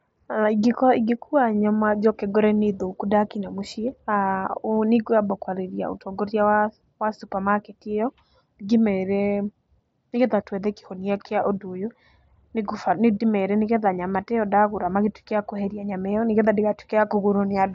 Ingĩkorwo ingĩkuua nyama njoke ngore nĩ thũku ndakinya mũciĩ, nĩ kwamba kwarĩria ũtongoria wa supermarket ĩyo, ngĩmere nĩ getha twethe kĩhonia kĩa ũndũ ũyũ, nĩ ndĩmere nĩ getha nyama ta ĩyo ndagũra magĩtuĩke a kũeheria nyama ĩyo nĩ getha ndĩgatuĩke ya kũgũrwo